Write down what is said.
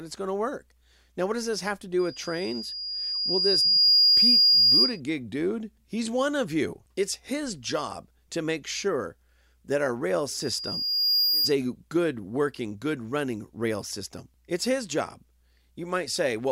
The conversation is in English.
it's going to work. Now, what does this have to do with trains? Well, this Pete Buttigieg dude, he's one of you. It's his job to make sure that our rail system is a good working, good running rail system. It's his job. You might say, well,